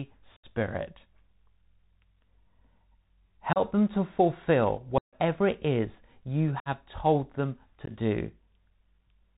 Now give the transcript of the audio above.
Spirit. Help them to fulfill whatever it is you have told them to do.